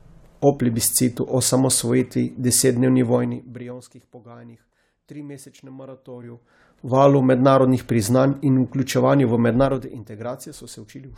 O plebiscitu, osamosvojitvi, desetdnevni vojni, brionskih pogajanjih, trimesečnem moratoriju, valu mednarodnih priznanj in vključevanju v mednarodne integracije so se učili